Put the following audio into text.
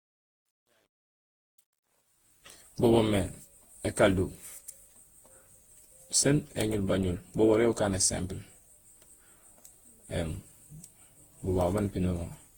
do nésiil yayu bo boomé ékaldu sén éñulbañul, bo burégé bu kané simple éém bo babu baan ipinémémé